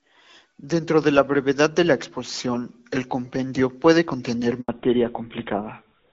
Dentro de la brevedad de la exposición, el compendio puede contener materia complicada.